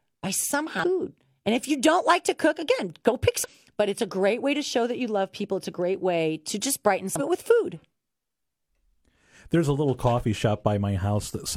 by somehow food and if you don't like to cook, again, go pick But it's a great way to show that you love people. It's a great way to just brighten it with food. There's a little coffee shop by my house that